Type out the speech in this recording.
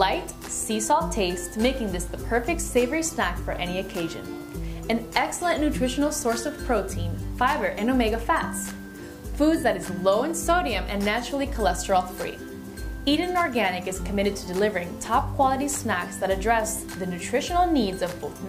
Light, sea salt taste, making this the perfect savory snack for any occasion. An excellent nutritional source of protein, fiber, and omega fats foods that is low in sodium and naturally cholesterol free. Eden Organic is committed to delivering top quality snacks that address the nutritional needs of both